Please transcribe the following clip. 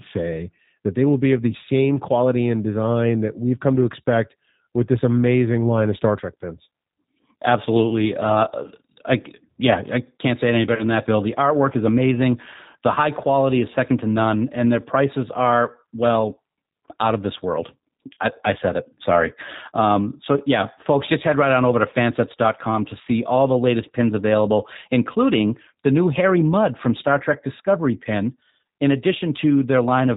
say that they will be of the same quality and design that we've come to expect with this amazing line of Star Trek pins. Absolutely. Uh, I yeah, I can't say it any better than that, Bill. The artwork is amazing. The high quality is second to none, and their prices are well out of this world. I, I, said it. Sorry. Um, so, yeah, folks, just head right on over to fansets.com to see all the latest pins available, including the new Harry Mudd from Star Trek Discovery pin, in addition to their line of